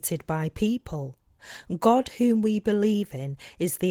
by people. God, whom we believe in, is the